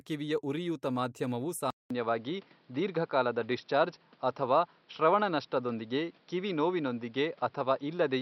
ಕಿವಿಯ ಉರಿಯೂತ ಮಾಧ್ಯಮವು ಸಾಮಾನ್ಯವಾಗಿ ದೀರ್ಘಕಾಲದ ಡಿಸ್ಚಾರ್ಜ್ , ಅಥವಾ ಶ್ರವಣ ನಷ್ಟದೊಂದಿಗೆ, ಕಿವಿ ನೋವಿನೊಂದಿಗೆ ಅಥವಾ ಇಲ್ಲದೆಯೇ